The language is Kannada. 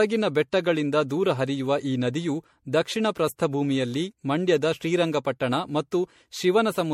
ಕೊಡಗಿನ ಬೆಟ್ಟಗಳಿಂದ ದೂರ ಹರಿಯುವ ಈ ನದಿಯು ದಕ್ಷಿಣ ಪ್ರಸ್ಥಭೂಮಿಯಲ್ಲಿ ಮಂಡ್ಯದ ಶ್ರೀರಂಗಪಟ್ಟಣ ಮತ್ತು ಶಿವನಸಮುದ್ರದಲ್ಲಿ